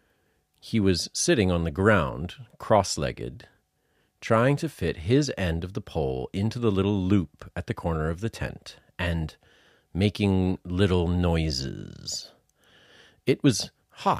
He was sitting on the ground, cross legged, trying to fit his end of the pole into the little loop at the corner of the tent and making little noises. It was hot,